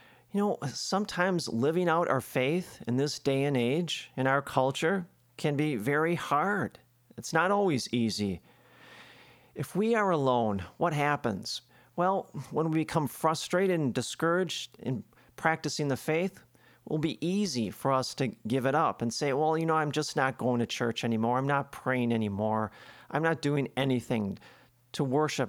You know, sometimes living out our faith in this day and age, in our culture, can be very hard. It's not always easy. If we are alone, what happens? Well, when we become frustrated and discouraged in practicing the faith, will be easy for us to give it up and say, well, you know, I'm just not going to church anymore. I'm not praying anymore. I'm not doing anything to worship